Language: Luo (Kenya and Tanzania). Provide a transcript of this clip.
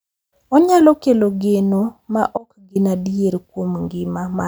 Onyalo kelo geno ma gin adier kuom ngima mar